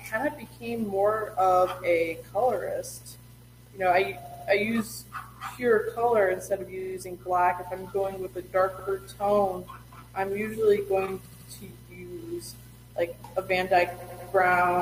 kind of became more of a colorist you know, I, I use pure color instead of using black. If I'm going with a darker tone, I'm usually going to use like a Van Dyke brown